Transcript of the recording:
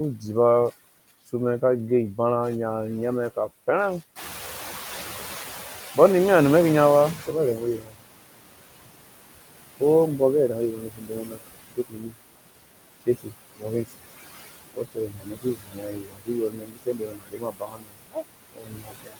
uku dzipa asumen aka gai ibarha uyaa unru mɛn ka perhang wko umbɔ age urhengu iyor isi imbemu mɛn, uduk nimiha use utsu iwuciki unya ucere umen ki izarha iwashi iyormɛn isi ibeemen udɛma rhima abanga mɛn, whe! Anum ungo udɛɛ